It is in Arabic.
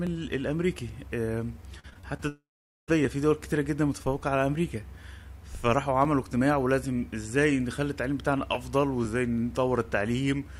الامريكي آه، حتى الاسكندرافيه في دول كتيره جدا متفوقه على امريكا فراحوا عملوا اجتماع ولازم ازاي نخلي التعليم بتاعنا افضل وازاي نطور التعليم